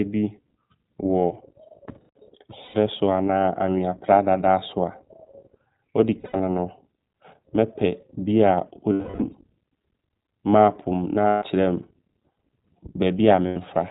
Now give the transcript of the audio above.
bi wɔ serɛ so anaa awea pradadaa so a. Odikane no, mepɛ bia mapo mu na akyerɛ me baabi me mfa